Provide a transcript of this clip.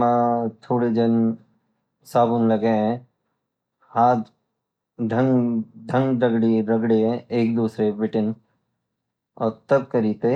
थोडू जन साबुन लगें हाथ ढंग रगडि-रगडियाँएक दूसरे बिटिन और तब कृ ते